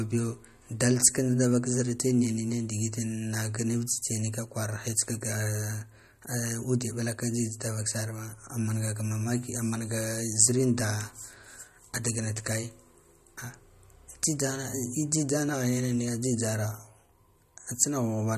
biyo dal tsikin da vak sirtin niya niya naka nuv jhijhe nika kwarhe rsika ka ude ɓula kana jhijh da vak sarma ummaga ka mamakr a manga zirin da adigna tika ai a jhijh ana jhijh anah yene jhijhara an tsina ghub